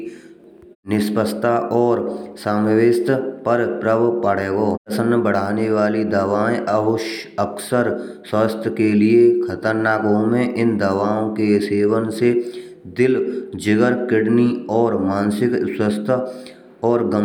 निष्पक्षता और समवेशते पर प्रभाव पड़ेगो। प्रदर्शन बढ़ाने वाली दवाएँ अक्सर स्वास्थ्य के लिए खतरनाक होवे। इन दवाओं के सेवन से दिल जिगर, किडनी और मानसिक स्वास्थ्य पर